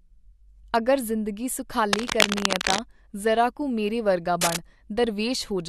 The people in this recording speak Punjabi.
ਅਗਰ ਜ਼ਿੰਦਗੀ ਸੁਖਾਲੀ ਕਰਨੀ ਏ ਤਾਂ ਜ਼ਰਾ ਕੁ ਮੇਰੇ ਵਰਗਾ ਬਣ , ਦਰਵੇਸ਼ ਹੋ